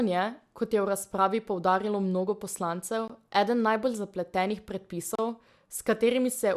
je, kot je v razpravi poudarilo mnogo poslancev, eden najbolj zapletenih predpisov, s katerimi se je